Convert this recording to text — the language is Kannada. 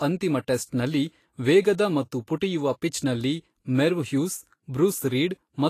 ಅಂತಿಮ ಟೆಸ್ಟ್ ನಲ್ಲಿ, ವೇಗದ ಮತ್ತು ಪುಟಿಯುವ ಪಿಚ್ ನಲ್ಲಿ ,ಮೆರ್ವ್ ಹ್ಯೂಸ್, ಬ್ರೂಸ್ ರೀಡ್